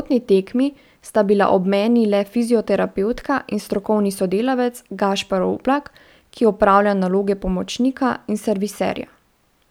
tekmi sta bila ob meni le fizioterapevtka in strokovni sodelavec Gašper Oblak, ki opravlja naloge pomočnika in serviserja.